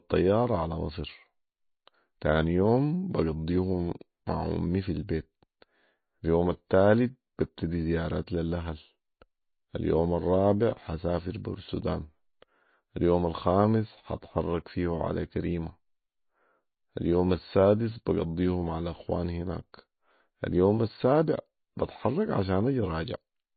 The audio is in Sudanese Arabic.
الطياره علي مصرتاني يوم بقضيه مع امي في البيت ، اليوم التالت ببتدي زيارات للاهل ، اليوم الرابع حاسافر بورتسودان ، اليوم الخامس حاتحرك فيه علي كريمه ، اليوم السادس بقضيه مع الاخوان هناك ، اليوم السابع بتحرك عشان اجي راجع